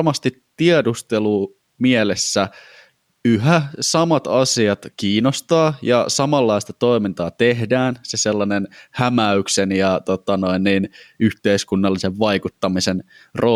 varmasti tiedustelu mielessä yhä samat asiat kiinnostaa ja samanlaista toimintaa tehdään. Se sellainen hämäyksen ja tota noin, niin yhteiskunnallisen vaikuttamisen